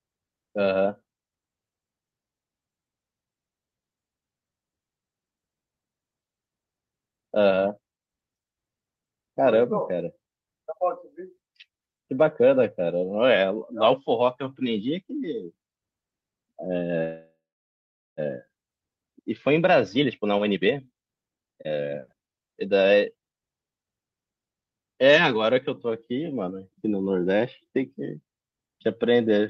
Aham, aham. Caramba, Então, cara. Que bacana, cara. Não é, lá o forró que eu aprendi é que. E foi em Brasília, tipo, na UNB. E daí. É, agora que eu tô aqui, mano, aqui no Nordeste, tem que, que aprender.